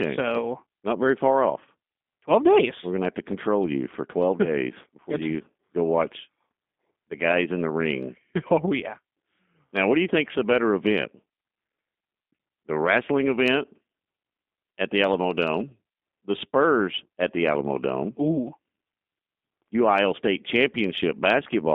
So not very far off. 12 days. We're going to have to control you for 12 days before t- you go watch the guys in the ring. oh yeah. Now, what do you think's a better event? the wrestling event at the Alamo Dome, the Spurs at the Alamo Dome, ooh, UIL State Championship basketball